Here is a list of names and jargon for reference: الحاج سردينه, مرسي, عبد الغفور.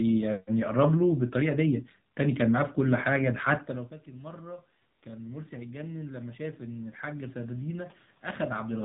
يعني يقرب له بالطريقه دي تاني كان معاه في كل حاجه ده حتى لو فاكر مره كان مرسي هيتجنن لما شاف ان الحاج سردينة اخد عبد